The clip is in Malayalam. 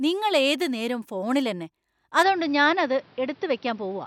നിങ്ങള്‍ ഏതു നേരോം ഫോണിലെന്നെ, അതോണ്ട് ഞാൻ അത് എടുത്തു വെക്കാൻ പോവാ.